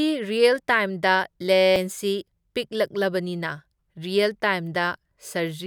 real ꯇꯥꯏꯝꯗ latency ꯄꯤꯛꯂꯛꯂꯕꯅꯤꯅ real ꯇꯥꯏꯝꯗ ꯁꯔꯖꯔꯤ